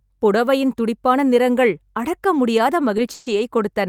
புடவையின் துடிப்பான நிறங்கள் அடக்க முடியாத மகிழ்ச்சியை கொடுத்தன.